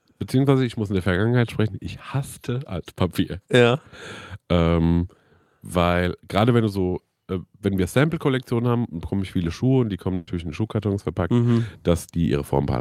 beziehungsweise ich muss in der Vergangenheit sprechen, ich hasste Altpapier. Ja. Ähm, weil gerade wenn du so, äh, wenn wir Sample-Kollektionen haben, bekomme ich viele Schuhe und die kommen natürlich in Schuhkartons verpackt, mhm. dass die ihre Form behalten,